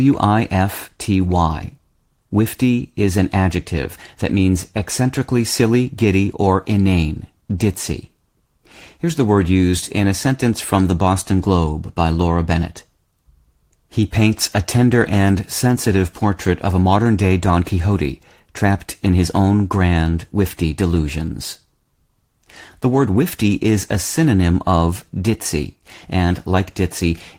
I F T Y. Wifty is an adjective that means eccentrically silly, giddy, or inane, ditzy. Here's the word used in a sentence from the Boston Globe by Laura Bennett. He paints a tender and sensitive portrait of a modern day Don Quixote trapped in his own grand wifty delusions. The word wifty is a synonym of ditzy, and like ditzy,